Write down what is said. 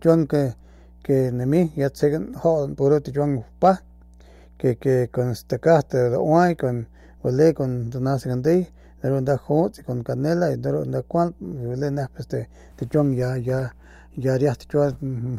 que nami ya tsjegan njuaunan puro stakiuang bapa ke ke kun stakat daua y kun bale kun danas gandiy de ru nda juts y kun canela de ru nda kualp y bale nep este stakiuang ya riat kiua mjit